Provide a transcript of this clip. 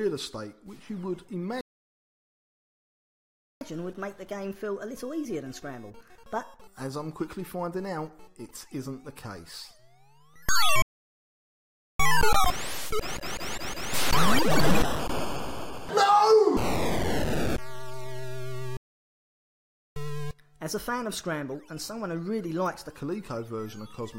real estate, which you would imagine would make the game feel a little easier than Scramble, but as I'm quickly finding out, it isn't the case. As a fan of Scramble and someone who really likes the Coleco version of Cosmic